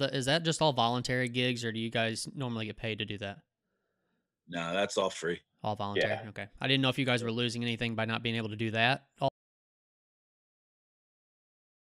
the, is that just all voluntary gigs, or do you guys normally get paid to do that? No, that's all free. All voluntary. Yeah. Okay. I didn't know if you guys were losing anything by not being able to do that